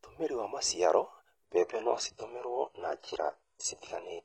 ũtũmĩri wa maciaro: Mbembe no citũmĩrwo na njĩra citiganĩte,